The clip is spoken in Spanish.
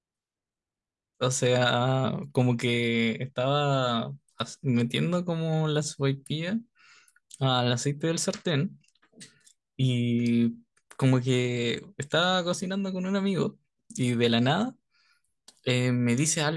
O sea, como que estaba as- metiendo como la sopaipilla al aceite del sartén y como que estaba cocinando con un amigo y de la nada eh, me dice algo